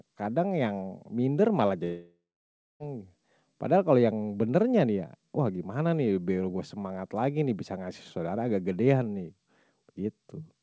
kadang yang minder malah jadi Padahal kalo yang benernya nih, wah gimana nih, biar gua semangat lagi nih, bisa ngasih saudara agak gedean nih.